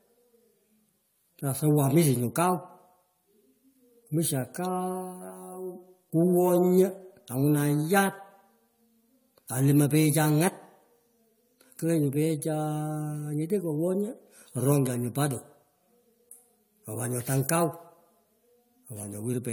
Kosuwan mishenyi nyu kau, mwishaa kaauu, kuwonyi anguna yat aliman peghecha nyat kughaa nyu pegheechaii, nyete kewonyi orongchan nyu paddock owan nyu tang kau, owan nyu ewir